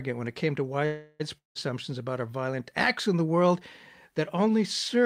when it came to widespread assumptions about our violent acts in the world that only surged